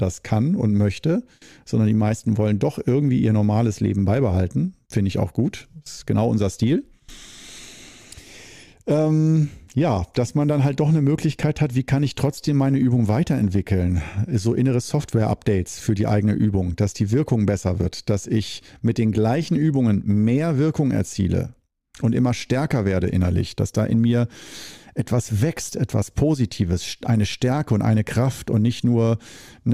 das kann und möchte, sondern die meisten wollen doch irgendwie ihr normales Leben beibehalten. Finde ich auch gut. Das ist genau unser Stil. Ähm, ja, dass man dann halt doch eine Möglichkeit hat, wie kann ich trotzdem meine Übung weiterentwickeln? So innere Software-Updates für die eigene Übung, dass die Wirkung besser wird, dass ich mit den gleichen Übungen mehr Wirkung erziele und immer stärker werde innerlich, dass da in mir etwas wächst, etwas Positives, eine Stärke und eine Kraft und nicht nur